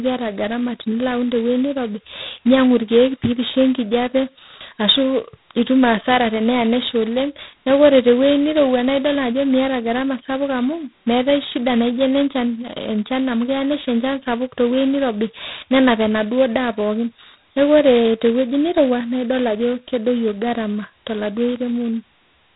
keeta gharama tinilo aun tewoi nirobi, inyang'u irkeek pirishie enkijape, ashu itum asara teneya nesha oleng. Neeku ore tewoi nirowua na idol ajo miata gharama sapuk amu, meetai shida naijo enenchan. Enchan amu keya nesha enchan sapuk tewoi nirobi, nenap enaduo daa pookin. Neeku ore tewoji nirowua, naa idol ajo kedoyio gharama toladuo airemoni.